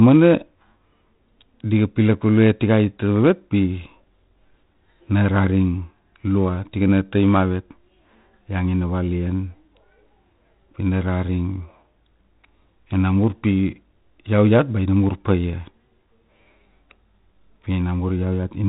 damana, di ga pilak value tikai tavevet pi na raring lua. Tikana tai mavet. iangina valian. Pina raring. Io namur pi, iau iat baina mur paia. Pi namur iau iat,